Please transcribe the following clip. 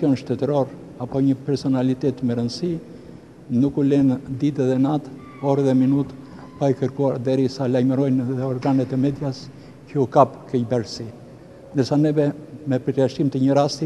shtetëror, apo një personalitet më rëndësi, nuk u lenë ditë dhe natë, orë dhe minutë, pa i kërkuar dheri sa lajmërojnë dhe organet e medjas, që u kapë këj bërësi. Nësa neve me përtejashtim të një rasti,